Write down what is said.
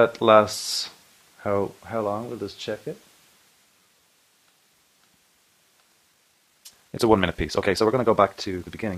that lasts how how long? We'll just check it. It's a one minute piece. Okay, so we're going to go back to the beginning